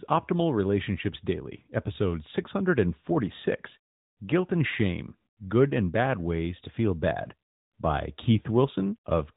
Optimal Relationships Daily, episode 646 Guilt and Shame Good and Bad Ways to Feel Bad by Keith Wilson of